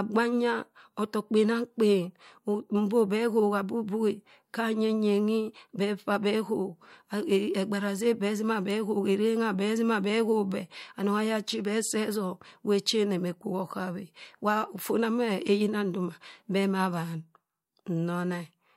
agbanya, otokpenamkpen, mbo beh khok abughi bughi kha anye nyeghi beh bhaa beh khok. Egbara zerr beh sima beh khok, evengha beh sima beh khok. Anong aya bechi beh seh osom. iwa echen eme kwu khoghap e. wa fona meh eyina ndoma, beh ma abhan nnona e.